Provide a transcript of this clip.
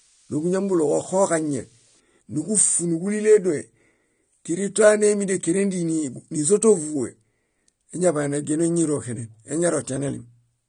Múġuñamboloġoxoġañie núġuffuniġulileedoe, tíritoanemidekerẽdii nízoto vúe, eñaḃaan egieno eñiroxeden. Eñarotianelim,